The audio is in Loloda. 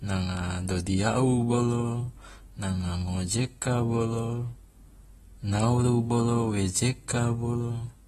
nanga dodiawu bolo, nanga ngojeka bolo, nauru bolo, wejeka bolo,